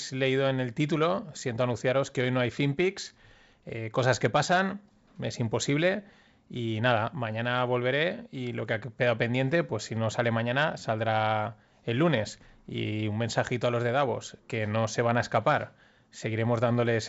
leído en el título, siento anunciaros que hoy no hay FinPix, eh, cosas que pasan, es imposible y nada, mañana volveré y lo que ha quedado pendiente, pues si no sale mañana, saldrá el lunes y un mensajito a los de Davos, que no se van a escapar, seguiremos dándoles